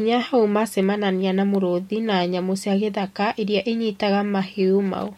hau, macemanania na mĩrũthi na nyamũ cia gĩthaka irĩa inyitaga mahiũ mao